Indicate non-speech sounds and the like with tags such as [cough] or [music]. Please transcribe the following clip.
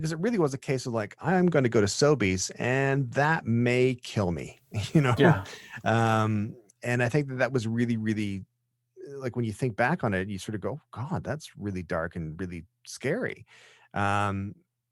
because it really was a case of like i'm going to go to sobeys and that may kill me [laughs] you know yeah. um and i think that that was really really uh, like when you think back on it you sort of go god that's really dark and really scary um